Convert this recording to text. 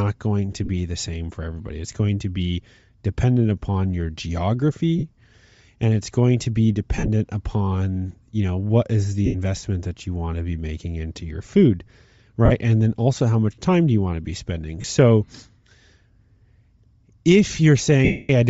not going to be the same for everybody. It's going to be dependent upon your geography and it's going to be dependent upon, you know, what is the investment that you want to be making into your food, right? And then also how much time do you want to be spending? So if you're saying, hey, I